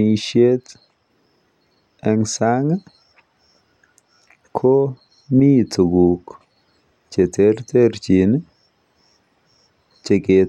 temishet eng san'g ko mi tukuk che terterchin